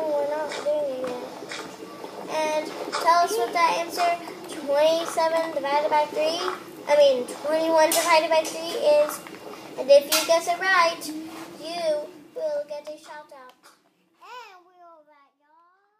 we're not doing it yet. And tell us what that answer 27 divided by 3, I mean 21 divided by 3 is. And if you guess it right, you will get a shout out. And we're alright, y'all.